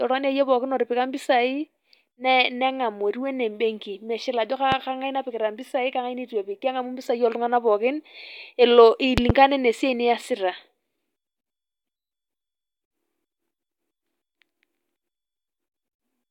oltung'ani ake iyie otipika impisai. neng'amu etiu anaa embenki meshil ajo keng'ae napikita impisai keng'ae neitu epik keng'amu impisai oo iltung'anak pooki eiling'ana anaaa esiai niasita.